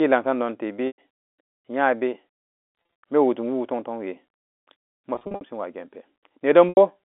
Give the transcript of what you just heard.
langsan don teebenyabe bewutim wu tongtong wee ma su'u momshin wagenpe nedonbo